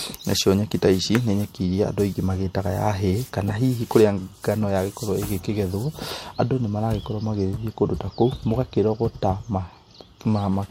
Nacio nyeki ta ici, nĩ nyeki iria andũ aingĩ magĩtaga ya hay, kana hihi kũrĩa ngano yagĩkorwo ĩgĩkĩgethwo andũ nĩmaragĩkorwo magĩgĩthie kũndũ ta kũu, mũgakĩrogota ma,